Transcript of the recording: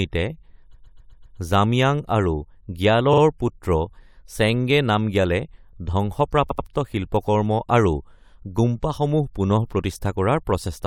জাময়াং আৰু গ্যালৰ পুত্ৰ চেংগে নামগ্যালে ধ্বংসপ্ৰাপ্ত শিল্পকৰ্ম আৰু গোম্পাসমূহ পুনঃপ্ৰতিষ্ঠা কৰাৰ প্ৰচেষ্টা